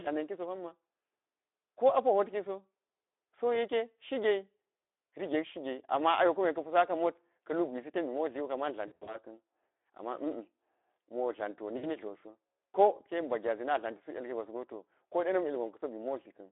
tlanin kiso pa̱nma̱, ko aho hotkiso, so yekke shigeyi, rige yek shigeyi ama ayo kune ka̱ho sa̱ka̱ mot tenbi matliwu ka̱homa̱n tla̱nti gwa̱nkan, amma̱ an an mo tla̱ntiwo nini tloso. Ko ka̱ren ba̱ gyaȝi na tla̱nti suk ilkeyi gwa̱sgo to kodena̱m ilgon ka̱so bi motli kan.